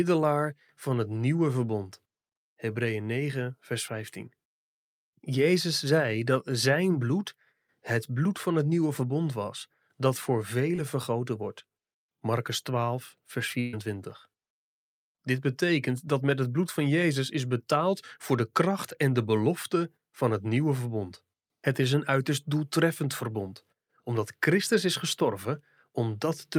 middelaar van het nieuwe verbond. Hebreeën 9, vers 15. Jezus zei dat zijn bloed het bloed van het nieuwe verbond was, dat voor velen vergoten wordt. Marcus 12, vers 24. Dit betekent dat met het bloed van Jezus is betaald voor de kracht en de belofte van het nieuwe verbond. Het is een uiterst doeltreffend verbond, omdat Christus is gestorven om dat te